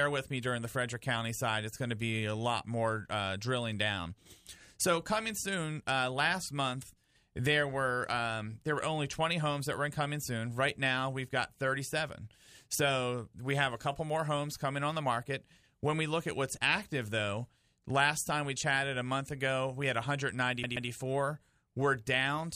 with me during the Frederick County side. It's going to be a lot more uh, drilling down. So coming soon, uh, last month, there were um, there were only 20 homes that were in coming soon. Right now, we've got 37. So we have a couple more homes coming on the market. When we look at what's active, though, last time we chatted a month ago, we had 194 we're down